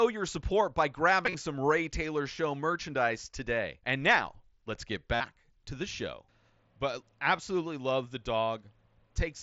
your support by grabbing some Ray Taylor Show merchandise today. And now, let's get back to the show. But absolutely love the dog. Takes